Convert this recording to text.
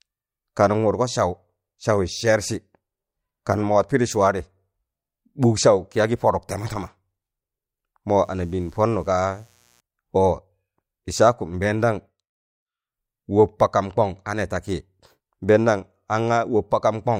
kanu ị wụdgọ saw sawị yaag sẹrsị kanụ mọ wad pịdị swaadị ɓụk saụ kịya gị pọdụk tama tama, mọ anambịịn pụnnụ ga ọọ Ịshakụ nbẹẹndam wọb pakam kọng anẹẹ ta kịị, nbẹẹndam an ga wọb pakam kọn